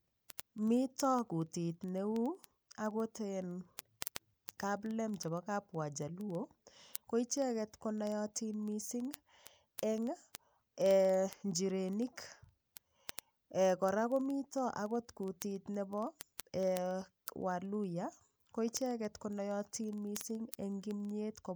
mito kutit neu okot kaplem chebo kapwajaluo ko icheget ko noyotin mising' eng' njirenik kora komito kutit nebo waluiya ko icheget ko noyotin eng' kimyet